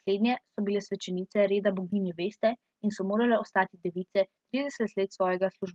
Slednje so bile svečenice reda boginje Veste in so morale ostati device trideset let svojega